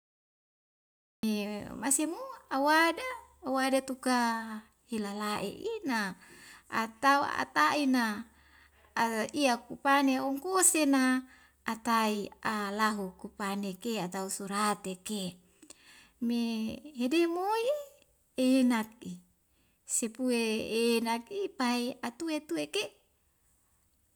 me masemoa awada awada tuka hela i'ina atau ata ina a iyakupane ongkusina atai alahu kupaneke atau surateke me yedi moi enaki sepue enaki pai atue tue ke'